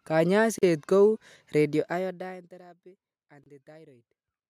Kanyaiset kou : radioiodine therapy, antithyroid